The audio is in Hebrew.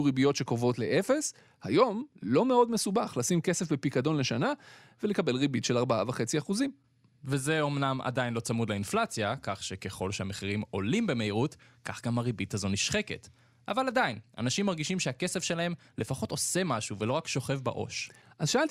ריביות שקרובות לאפס, היום לא מאוד מסובך לשים כסף בפיקדון לשנה ולקבל ריבית של 4.5%. וזה אומנם עדיין לא צמוד לאינפלציה, כך שככל שהמחירים עולים במהירות, כך גם הריבית הזו נשחקת. אבל עדיין, אנשים מרגישים שהכסף שלהם לפחות עושה משהו ולא רק שוכב בעו"ש. אז שאלתי